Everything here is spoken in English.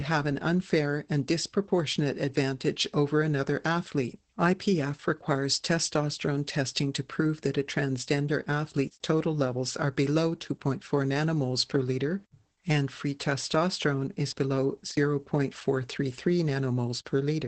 have an unfair and disproportionate advantage over another athlete. IPF requires testosterone testing to prove that a transgender athlete's total levels are below 2.4 nanomoles per liter, and free testosterone is below 0.433 nanomoles per liter.